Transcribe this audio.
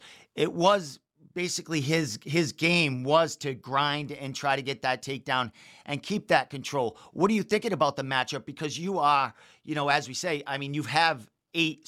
it was basically his his game was to grind and try to get that takedown and keep that control. What are you thinking about the matchup? Because you are, you know, as we say, I mean, you have eight